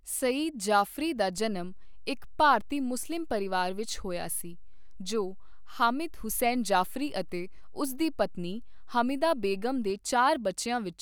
ਸਈਦ ਜਾਫ਼ਰੀ ਦਾ ਜਨਮ ਇੱਕ ਭਾਰਤੀ ਮੁਸਲਿਮ ਪਰਿਵਾਰ ਵਿੱਚ ਹੋਇਆ ਸੀ, ਜੋ ਹਾਮਿਦ ਹੁਸੈਨ ਜਾਫ਼ਰੀ ਅਤੇ ਉਸ ਦੀ ਪਤਨੀ ਹਮੀਦਾ ਬੇਗਮ ਦੇ ਚਾਰ ਬੱਚਿਆਂ ਵਿੱਚੋਂ